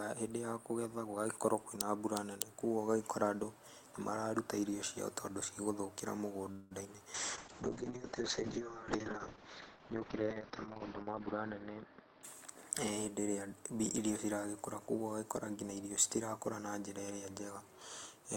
hĩndĩ ya kũgetha gũgakorwo kwĩna mbura nene kogũo ũgagĩkora andũ nĩ mararuta irio ciao tondũ ni cigũthokĩra mũgũnda-inĩ, ũndũ ũngĩ nĩ atĩ ũcenjia wa rĩera nĩ ũkĩrehete maũndũ ma mbũra nene hĩndĩ ĩrĩa irio ciragĩkũra kogũo ũgakora nginya irio citirakũra na njĩra ĩrĩa njega,